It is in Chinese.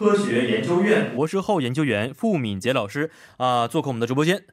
科学研究院博士后研究员付敏杰老师啊，做客我们的直播间。